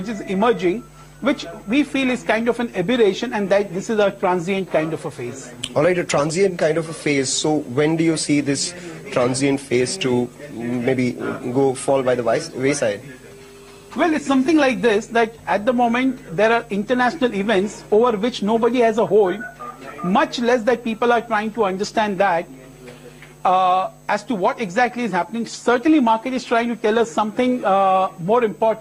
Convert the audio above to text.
is emerging which we feel is kind of an aberration and that this is a transient kind of a phase. All right, a transient kind of a phase. So when do you see this transient phase to maybe go fall by the wayside? Well, it's something like this that at the moment there are international events over which nobody has a hold, much less that people are trying to understand that uh, as to what exactly is happening. Certainly, market is trying to tell us something uh, more important,